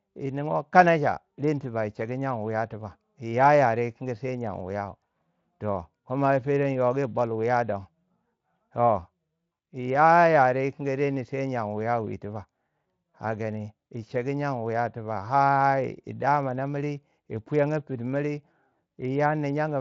yi nuguwai kanacha, reni tibak yi sheku nyan wuya tibak. yiya yare kangu sai nyan wuya. toh kuma pere nyogwi bol wuya don. toh iya yare wukange reni sai nya wuya wi tibak, ka gani, yi shegu nyan wuya tibak, har yi da'anga miri, yi puyanga finu miri, yi yarnu nyangu